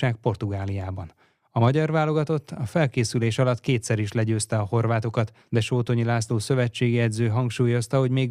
Portugáliában. A magyar válogatott a felkészülés alatt kétszer is legyőzte a horvátokat, de Sótonyi László szövetségi edző hangsúlyozta, hogy még